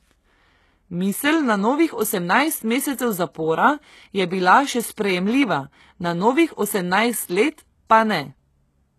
Misel na novih osemnajst mesecev zapora je bila še sprejemljiva, na novih osemnajst let pa ne.